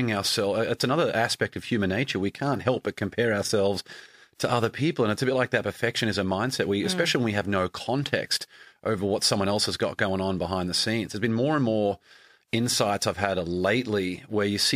ourselves. Uh, it's another aspect of human nature. We can't help but compare ourselves to other people, and it's a bit like that perfectionism mindset. We, mm. especially when we have no context over what someone else has got going on behind the scenes. There's been more and more insights I've had lately where you see